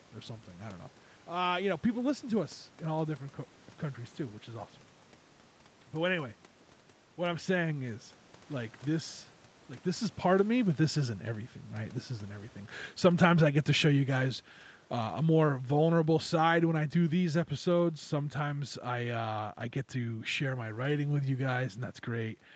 or something. I don't know. Uh, you know, people listen to us in all different co- countries too, which is awesome. But anyway, what I'm saying is like this like this is part of me but this isn't everything right this isn't everything sometimes i get to show you guys uh, a more vulnerable side when i do these episodes sometimes i uh, i get to share my writing with you guys and that's great